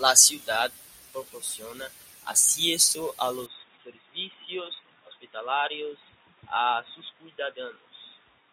La ciudad proporciona acceso a los servicios hospitalarios a sus ciudadanos.